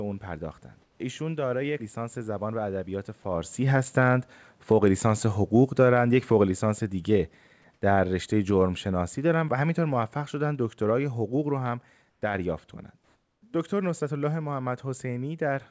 اون پرداختند. ایشون دارای لیسانس زبان و ادبیات فارسی هستند، فوق لیسانس حقوق دارند، یک فوق لیسانس دیگه در رشته جرم شناسی دارند و همینطور موفق شدن دکترای حقوق رو هم دریافت کنند. دکتر نصرت الله محمد حسینی در